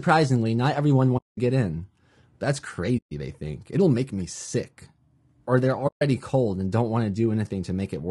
surprisingly, not everyone wants get in. That's crazy, they think. It'll make me sick. Or they're already cold and don't want to do anything to make it